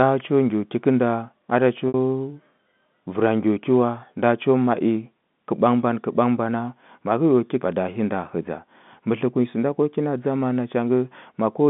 cho ngyo ki kənda a da choo vəra ngyo ki wa, nda cho ma i kəɓang ban kəɓang bana, ma kə yo ki bada hi nda hədza. Mətləkunyi sənda ko kina dzama ma ko